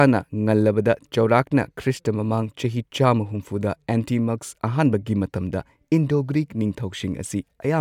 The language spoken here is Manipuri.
ꯉꯜꯂꯕꯗ ꯆꯥꯎꯔꯥꯛꯅ ꯈ꯭ꯔꯤꯁꯇꯈ꯭ꯔꯤꯁ꯭ꯠ ꯃꯃꯥꯡ ꯆꯍꯤ ꯆꯥꯝꯃ ꯍꯨꯝꯐꯨꯗ ꯑꯦꯟꯇꯤꯃꯛꯁ ꯑꯍꯥꯟꯕꯒꯤ ꯃꯇꯝꯗ ꯏꯟꯗꯣ ꯒ꯭ꯔꯤꯛ ꯅꯤꯡꯊꯧꯁꯤꯡ ꯑꯁꯤ